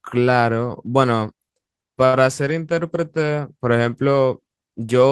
claro. Bueno, para ser intérprete, por ejemplo, yo